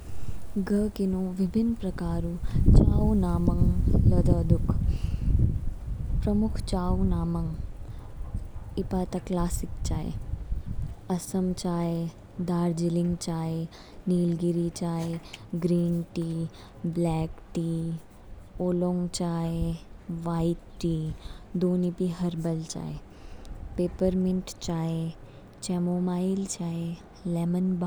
ग किनु विभिन्न प्रकार ऊ चा ऊ नामांग लोदोउक, प्रमुख चा ऊ नामांग, ईपा ताक्लासिक चा, असम चाय, दार्जिलिंग चाय, नीलगिरी चाय। Green tea, black T, oolong चाय, व्हाइट टी। दो निपी हर्बल चाय, हर्बल चाय, पेपरमिंट चाय, चैमोमाइल चाय। लेमन